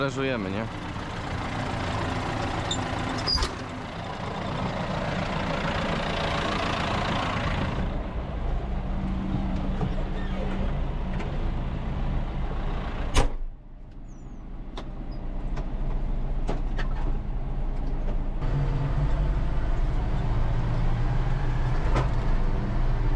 stależujemy, nie?